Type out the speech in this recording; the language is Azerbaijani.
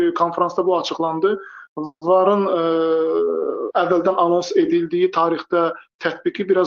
E, konfransda bu açıqlandı. VAR-ın əvvəldən anons edildiyi tarixdə tətbiqi biraz